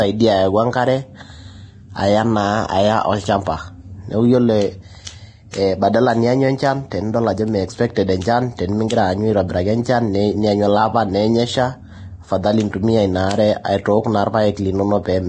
nisaidia ayau enkare, aya naa aya olchamba. Neeku yiolo eh badala nianyu enchan, tenidol ajo me expected enchan, tenigira ato aitobiraki aanyu enchan, niannyu elaapa, afadhali nintumia inaare aitook naa irpaek linonok pemee.